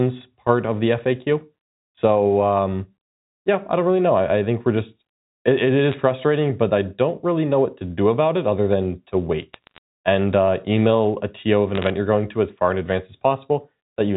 part of the FAQ. So, um, yeah, I don't really know. I, I think we're just, it, it is frustrating, but I don't really know what to do about it other than to wait and uh, email a TO of an event you're going to as far in advance as possible that you